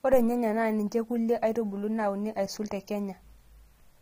Ore irnyanya naa ninche kulie aitubulu naauni aaisul te kenya.